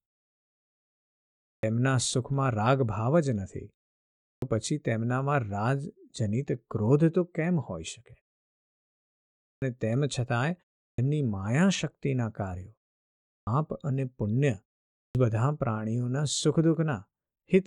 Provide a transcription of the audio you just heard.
તેમના સુખમાં રાગભાવ જ નથી પછી તેમનામાં રાજજનિત ક્રોધ તો કેમ હોઈ શકે અને તેમ છતાંય તેમની માયા શક્તિના કાર્યો પાપ અને પુણ્ય જ બધા પ્રાણીઓના સુખ દુઃખના હિત